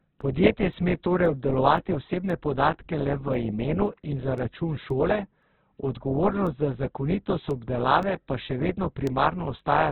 Podjetje sme torej obdelovati osebne podatke le v imenu in za račun šole, odgovornost za zakonitost obdelave pa še vedno primarno ostaja